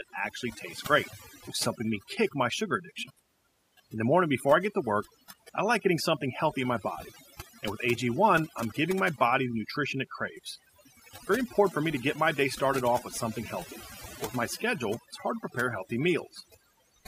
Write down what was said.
that actually tastes great, which is helping me kick my sugar addiction. In the morning before I get to work, I like getting something healthy in my body and with AG1, I'm giving my body the nutrition it craves. It's very important for me to get my day started off with something healthy. But with my schedule, it's hard to prepare healthy meals.